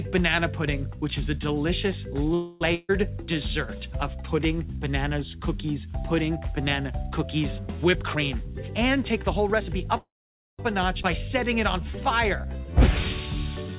make banana pudding, which is a delicious layered dessert of pudding, bananas, cookies, pudding, banana, cookies, whipped cream. And take the whole recipe up a notch by setting it on fire.